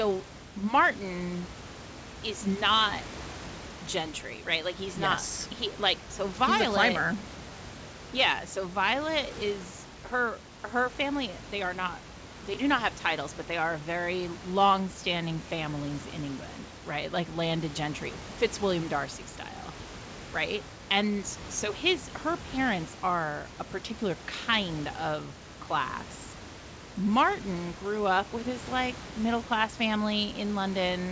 So Martin is not gentry, right? Like he's not yes. he like so Violet Yeah, so Violet is her her family, they are not, they do not have titles, but they are very long standing families in England, right? Like landed gentry, Fitzwilliam Darcy style, right? And so his, her parents are a particular kind of class. Martin grew up with his like middle class family in London